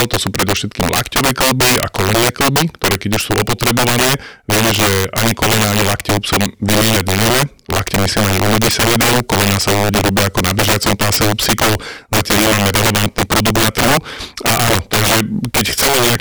to sú predovšetkým lakťové klby a kolenné klby, ktoré keď už sú opotrebované, vieme, že ani kolena, ani lakte u psov vymieňať nevieme. Lakte myslím ani u ľudí sa nedajú, kolena sa u ľudí robia ako na bežiacom páse u psíkov, zatiaľ nemáme relevantný produkt na trhu. A áno, takže keď chceme nejakým